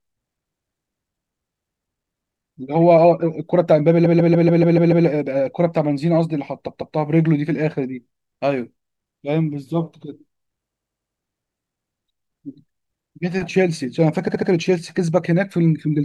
اللي هو اه الكره بتاع امبابي آه، آه، الكره بتاع بنزيما قصدي اللي حطها برجله دي في الاخر دي ايوه فاهم بالظبط جت تشيلسي عشان انا فاكر تشيلسي كسبك هناك في في انجلترا